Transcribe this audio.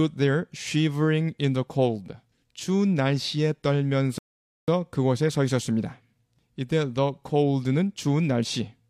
there shivering in the cold. 추운 날씨에 떨면서 그곳에 서 있었습니다. 이때 the cold는 추운 날씨.